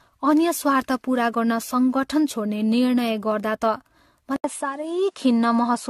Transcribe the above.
अन्य स्वार्थ पुरा गर्न सङ्गठन छोड्ने निर्णय गर्दा त मलाई साह्रै खिन्न महसुस